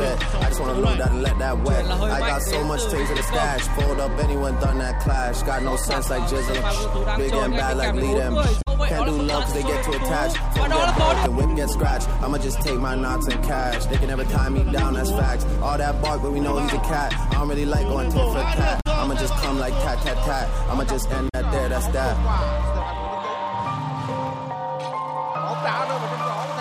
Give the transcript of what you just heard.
set. I just wanna load that and let that wet. I got so much taste in the stash. Fold up anyone done that clash. Got no sense like Jizzle. Big and bad like lead them. Can't do love cause they get too attached. the whip get scratched. I'ma just take my knots and cash. They can never tie me down, that's facts. All that bark, but we know he's a cat. I don't really like going tit for tat. I'ma just come like tat tat tat. I'ma just end that there, that's that.